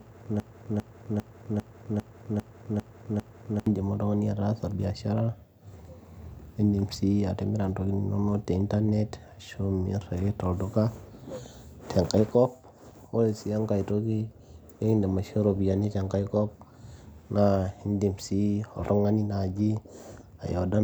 iindim ake oltung'ami ataasa biashara arashu niindim sii atimira intokitin inonok te internet niindim ake sii atimira tolduka, tenkae kop ore sii enkae toki nikiindim aishoo iropiyiani tenkae kop naa iindim sii oltung'ani naaji ai order